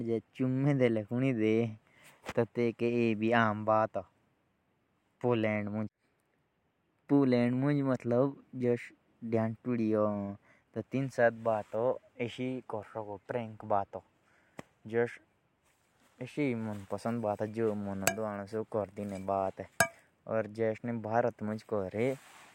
दे तो वहाँ यह आम बात